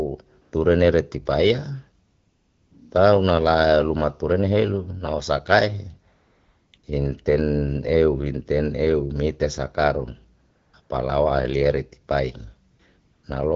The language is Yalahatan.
turunere tipaiya lau na la lumaturenu helu na u sakae hinten ehu rineten eu mite sakaru, apalawa iliere tipai